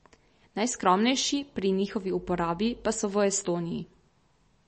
Najskromnejši pri njihovi uporabi pa so v Estoniji.